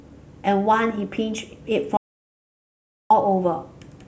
and one he'd pinched it from all over